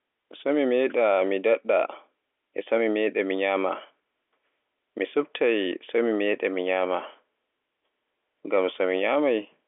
to meɗa mi daɗɗa e so min nyama, mi suftaal to mi meda mi nyama. Ngam